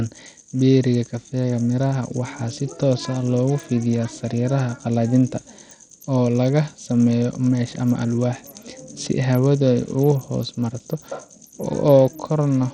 berry-ga kafeega miraha waxaa si toos ah loogu fidiyaa sariiraha qalajinta oo laga sameeyo mesh ama alwaax, si hawada ay uga hoos marto oo korna